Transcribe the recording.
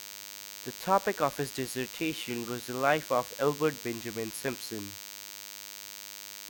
The topic of his dissertation was the life of Albert Benjamin Simpson.